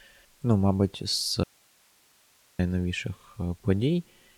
ну, мабуть, з найновіших подій